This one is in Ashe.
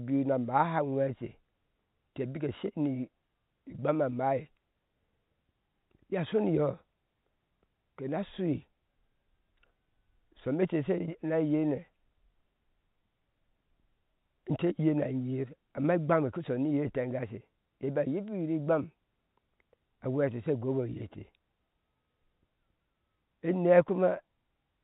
biwi na bana ma'a he aŋwete bike sheyir ni gbam maa ye shɔni yɔ kena shu sɔme ɛtee shena yee ne keyena nyiyir amma igbam ki shɔniye tengashe yeba yibi te gbam ki shɔniye tengashe yeba yibi te gbam aŋwete she góó bɔ uyete anei kuma